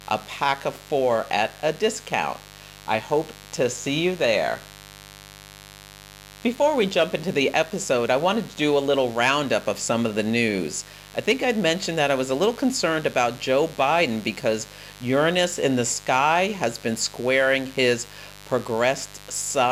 a pack of four at a discount. I hope to see you there. Before we jump into the episode, I wanted to do a little roundup of some of the news. I think I'd mentioned that I was a little concerned about Joe Biden because Uranus in the sky has been squaring his progressed sun.